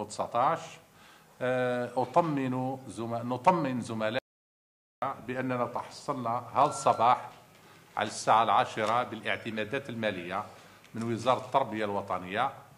آه، أطمن زم... نطمن زملائنا بأننا تحصلنا هذا الصباح على الساعة العاشرة بالاعتمادات المالية من وزارة التربية الوطنية